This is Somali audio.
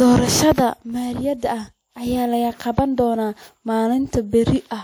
Doorashada maayarrada ayaa la qaban doonaa maalinta berito ah.